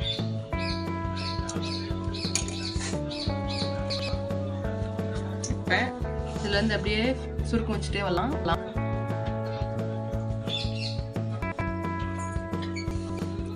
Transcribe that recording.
இப்போ இதுலேருந்து அப்படியே சுருக்கம் வச்சுட்டே வரலாம்